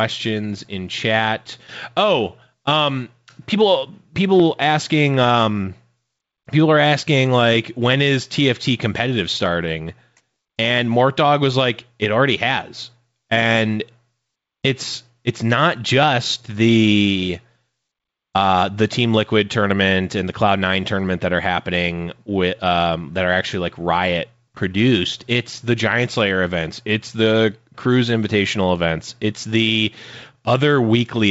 questions in chat. Oh, um, people people asking um, people are asking like when is TFT competitive starting? And Mort Dog was like, it already has. And it's it's not just the uh, the Team Liquid tournament and the Cloud Nine tournament that are happening with um, that are actually like Riot produced. It's the Giant Slayer events. It's the Cruise Invitational events. It's the other weekly